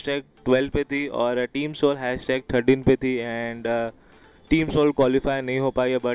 tag twelve पे थी और team Soul hashtag thirteen पे थी एंड टीम सोल क्वालिफाई नहीं हो पाई है बट